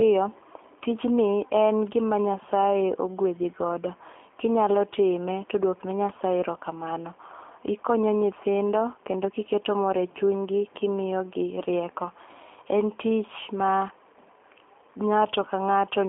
ariyo, tijni en gima Nyasaye ogwedhi godo. Kinyalo time to dwok ne Nyasaye erokamano. Ikonyo nyithindo kendo kiketo mor e chunygi kimiyogi rieko. En tich ma ng'ato ka ng'ato